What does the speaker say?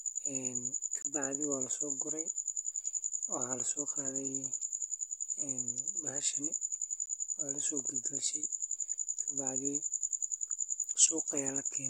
een kabacdi wala so guraay wala so qaday een bahashani wala so galgashay kaa bacdi suqa aya la